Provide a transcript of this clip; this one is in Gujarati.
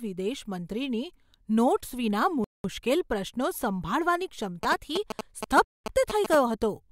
વિદેશ મંત્રીની નોટ્સ વિના મુશ્કેલ પ્રશ્નો સંભાળવાની ક્ષમતાથી સ્તબ્ધ થઈ ગયો હતો!